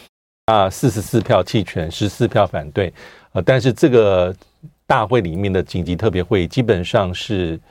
那四十四票弃权，十四票反对，呃，但是这个。大会里面的紧急特别会议基本上是，